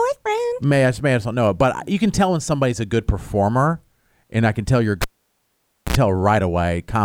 boyfriend. May I may I just not know it, but you can tell when somebody's a good performer, and I can tell you're a good tell right away.